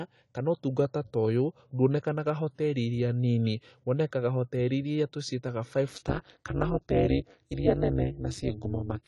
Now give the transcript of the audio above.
kana ũtungata toyũ ndwonekanaga hoteri-inĩ iria nini, wonekaga hoteri iria tũciĩtaga five star, kana hoteri iria nene na ciĩ ngumo